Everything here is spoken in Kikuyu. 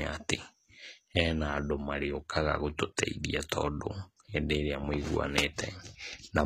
atĩ hena andũ marĩũkaga gũtũteithia tondũ hĩndĩ ĩrĩa mũiguanĩte